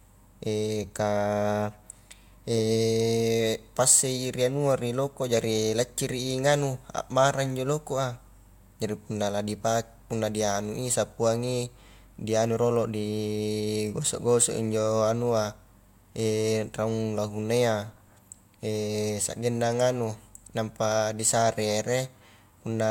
ka, passei ri anua ri lokkoa, jari lacciri nganu akmara injo lokoa jari punna la dipake, punna disappuangi dianu rolo di gosok-gosok injo anua raung lahunayya sagenna nganu, nampa disare ere, punna